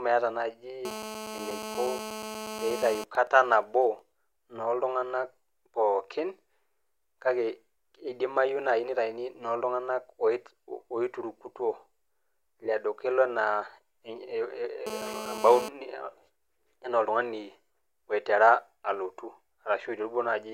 meata naaji eneiko pee eitayu kata nabo nooltung'anak pookin, kake eidimayu naaji neitayuni noo iltung'anak oiturukutuo elo naa anaa oltung'ani oitera alotu arashu eiterua naaji